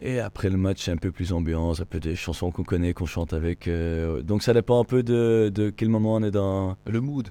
Et après le match, c'est un peu plus ambiance, un peu des chansons qu'on connaît, qu'on chante avec. donc ça dépend un peu de, quel moment on est dans. Le mood.